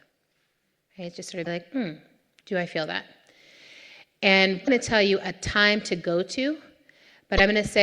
Right? Just sort like, hmm, do I feel that? And going to tell you a time to go to, but I'm going to say